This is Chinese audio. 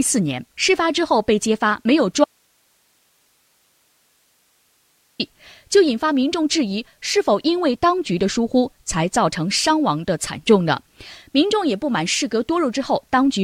四年，事发之后被揭发没有装器，就引发民众质疑是否因为当局的疏忽才造成伤亡的惨重呢？民众也不满事隔多日之后，当局